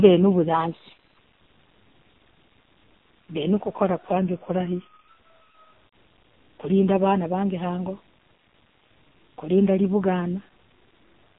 Khumbevuyazii. mbenikukorah kwang vulai kulindaa vanaa vag hangoo. kulindaa livunganah,